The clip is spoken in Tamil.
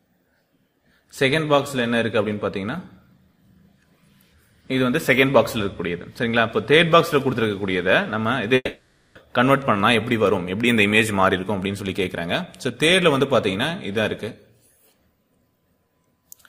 செகண்ட் பாக்ஸில் என்ன இருக்குது அப்படின்னு பார்த்தீங்கன்னா இது வந்து செகண்ட் பாக்ஸில் இருக்கக்கூடியது சரிங்களா இப்போ தேர்ட் பாக்ஸில் கொடுத்துருக்கக்கூடியதை நம்ம இதே கன்வெர்ட் பண்ணால் எப்படி வரும் எப்படி இந்த இமேஜ் மாறி இருக்கும் அப்படின்னு சொல்லி கேட்குறாங்க ஸோ தேர்டில் வந்து பார்த்தீங்கன்னா இதாக இருக்குது